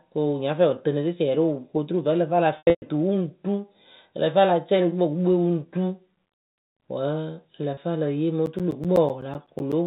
kɨ wɨ nya fɛɛ wɨ tɨnɨ sɩsiɛrɩ kɨ oturu vǝ́ ǝ lǝ fɨ a la fɛlɩ tuu wɨŋ ru ǝ lǝ fɨ a la cɛɛlɩ gukpǝ gukpǝ we wɨŋ ru Wǝ́ ǝ lǝ fɨ e le yeemɨ oturu lö gukpǝ wǝǝ wɨ la wɨ lóo